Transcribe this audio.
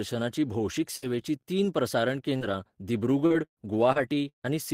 दूरदर्शनाचीं भौशीक सेवेचीं तीन प्रसारण केंद्रां दिब्रुगड, गुवाहाटी आनी